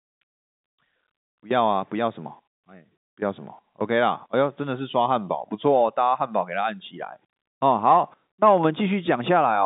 不要啊，不要什么？哎，不要什么？OK 啦。哎呦，真的是刷汉堡，不错哦，大家汉堡给它按起来。哦，好，那我们继续讲下来哦。